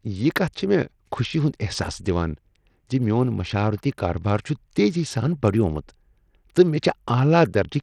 یہ کتھ چھ مےٚ خوشی ہنٛد احساس دوان ز میون مشاورتی کارٕبار چھ تیزی سان بڑیومت، تہٕ مےٚ چھ اعلی درجکۍ